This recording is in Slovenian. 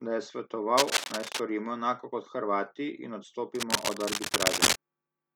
da je svetoval, naj storimo enako kot Hrvati in odstopimo od arbitraže.